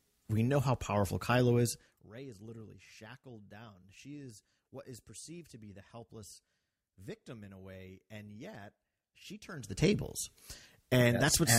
we know how powerful Kylo is. Rey is literally shackled down. She is what is perceived to be the helpless victim in a way, and yet she turns the tables. And yes, that's what's and